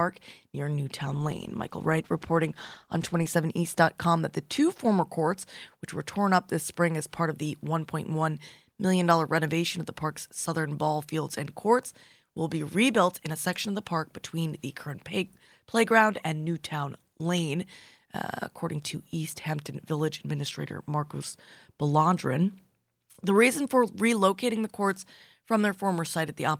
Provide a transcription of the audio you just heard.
park near Newtown Lane. Michael Wright reporting on 27east.com that the two former courts, which were torn up this spring as part of the $1.1 million renovation of the park's southern ball fields and courts, will be rebuilt in a section of the park between the current pay- playground and Newtown Lane. Uh, according to East Hampton Village Administrator Marcos Baladron, the reason for relocating the courts from their former site at the